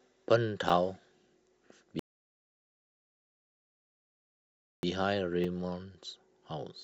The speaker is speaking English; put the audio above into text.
Png Tao behind Ramon's house